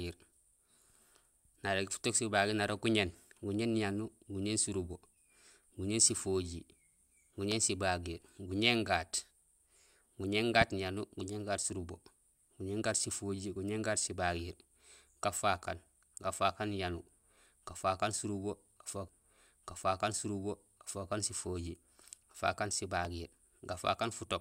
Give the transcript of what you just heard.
guñéén, guñéén niyanuur, guñéén surubo, guñéén sifojiir, guñéén sibagiir, guñéén gaat, guñéén gaat niyanuur, guñéén gaat surubo, guñéén gaat sifojiir, guñéén gaat sibagiir, gafaak aan, gafak aan niyanuur, gafaak aan surubo, gafaak aan sifojiir, gafaak aan sibagiir, gafaak aan futook.ng gurubo futook, gafang gurubo futook niyanuur, gafang gurubo futook surubo, gafang gurubo futook sifojiir, gafang gurubo futook